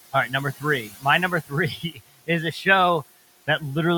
All right, number three. My number three is a show that literally